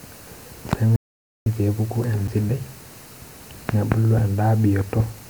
Peng'adie pepuku endaa sidai, nebulu endaa bioto